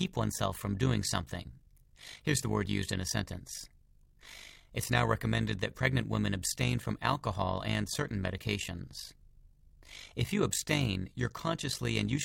keep oneself from doing something. Here's the word used in a sentence. It's now recommended that pregnant women abstain from alcohol and certain medications. If you abstain, you're consciously and